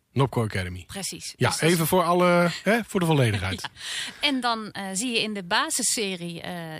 Nopco Academy. Precies. Ja, dus even voor, alle, hè, voor de volledigheid. En dan eh, zie je in de basisserie, eh,